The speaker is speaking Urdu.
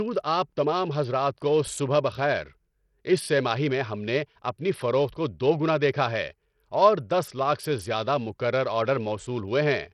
آپ تمام حضرات کو صبح بخیر۔ اس سہ ماہی میں ہم نے اپنی فروخت کو دوگنا دیکھا ہے اور دس لاکھ سے زیادہ مکرر آرڈر موصول ہوئے ہیں۔